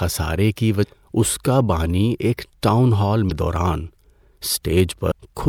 خسارے کی وجہ اس کا بانی ایک ٹاؤن ہال دوران اسٹیج پر